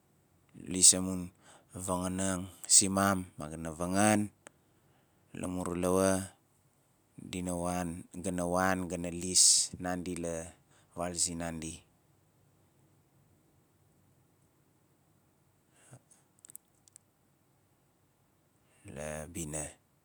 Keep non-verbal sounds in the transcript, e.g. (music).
lis amun vangaaneng simam ma ga na vangaan lamur lawa diva wan ga na wan ga na lis nandi la val zinandi (hesitation) la bina